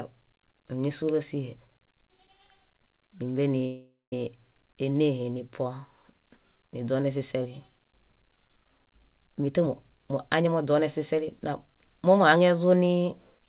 ámiñasulo síhe ní nímbeninehe nipuõ niźone siseli. Mítamo moañamoźonẽsiseli na- momuhaŋezuni